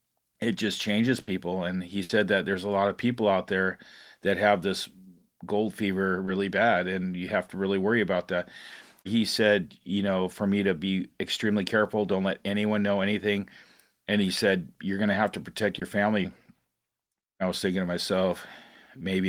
it just changes people. And he said that there's a lot of people out there that have this gold fever really bad, and you have to really worry about that. He said, you know, for me to be extremely careful, don't let anyone know anything. And he said, you're going to have to protect your family. I was thinking to myself, maybe